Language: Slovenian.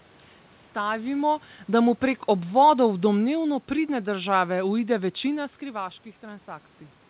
Stavimo, da mu prek obvodov v domnevno pridne države uide večina skrivaških transakcij.